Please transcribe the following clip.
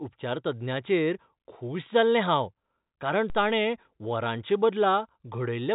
उपचारतज्ञाचेर खूश जाल्लें हांव कारण ताणें वरांचे बदला घडयल्ल्या